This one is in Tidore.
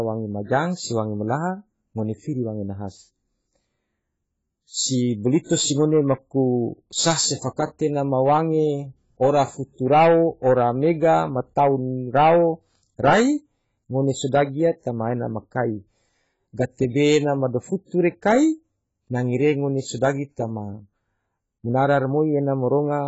wange majang sewange malaha ngone firi wange nahas, si bilito si ngone maku sah se fakaten na ma wange ora futu rau ora mega ma taun rao rai ngone sodagi ya tama ena ma kai gate be ena madafutu re kai nange re ngone sodagi tama munara remoi ena maronga